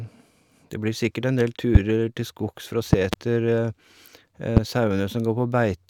Det blir sikkert en del turer til skogs for å se etter sauene som går på beite.